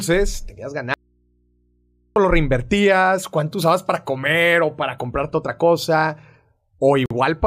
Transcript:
dulces, tenías ganancias, lo reinvertías, cuánto usabas para comer o para comprarte otra cosa, o igual